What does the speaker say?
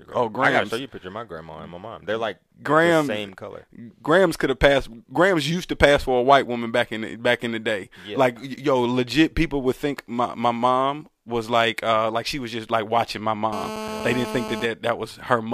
of oh, grandma. Oh, Graham! I gotta show you a picture of my grandma and my mom. They're like Graham, the same color. Graham's could have passed. Graham's used to pass for a white woman back in the, back in the day. Yeah. Like yo, legit people would think my, my mom was like uh like she was just like watching my mom. Wow. They didn't think that, that that was her